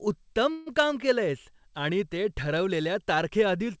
उत्तम काम केलंयस आणि ते ठरवलेल्या तारखेआधीच